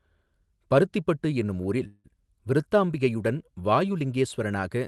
பருத்திப்பட்டு எனும் ஊாில் விருத்தாம்பிகையுடன் வாயு லிங்கேஸ்வரனாக